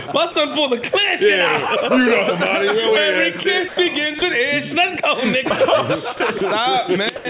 My son pulled the clash. yeah. out. You know, Amani. Every kiss begins with ish. Let's go, nigga. stop, man